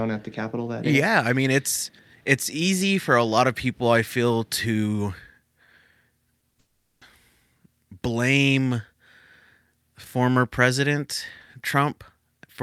at the Capitol that day? Yeah, I mean it's it's easy for a lot of people I feel to blame former president Trump